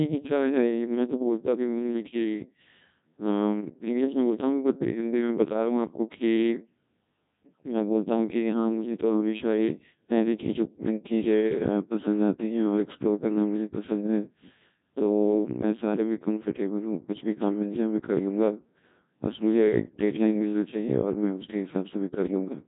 की इच्छा है ही। मैं तो बोलता भी हूँ उनमें कि इंग्लिश में बोलता हूँ बट हिंदी में बता रहा हूँ आपको कि मैं बोलता हूँ कि हाँ मुझे तो हमेशा ही नए नए चीज़ों चीज़ें अ, पसंद आती हैं और एक्सप्लोर करना मुझे पसंद है तो मैं सारे में कंफर्टेबल हूँ कुछ भी काम मिल जाए मैं कर लूँगा बस मुझे एक डेडलाइन मिलना चाहिए और मैं उसके हिसाब से मैं कर लूँगा